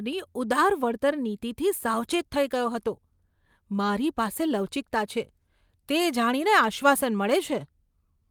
ઉદાર વળતર નીતિથી સાવચેત થઈ ગયો હતો, મારી પાસે લવચીકતા છે, તે જાણીને આશ્વાસન મળે છે.